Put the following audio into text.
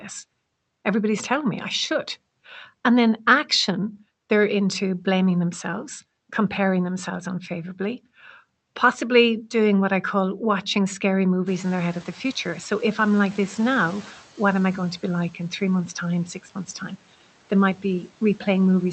this. Everybody's telling me I should. And then action, they're into blaming themselves, comparing themselves unfavorably, possibly doing what I call watching scary movies in their head of the future. So if I'm like this now, what am I going to be like in three months' time, six months' time? They might be replaying movies